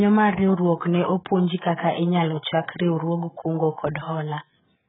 mar riwruok ne opuonji kaka inyalo chak riwruog kungo kod hola